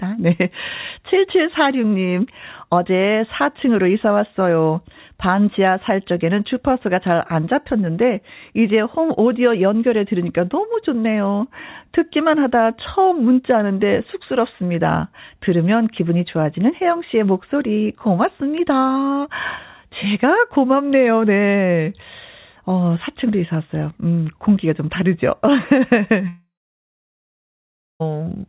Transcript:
네. 7746님, 어제 4층으로 이사 왔어요. 반 지하 살 적에는 주파수가 잘 안 잡혔는데, 이제 홈 오디오 연결해 들으니까 너무 좋네요. 듣기만 하다 처음 문자하는데 쑥스럽습니다. 들으면 기분이 좋아지는 혜영 씨의 목소리 고맙습니다. 제가 고맙네요, 네. 어, 4층으로 이사 왔어요. 음, 공기가 좀 다르죠. 어,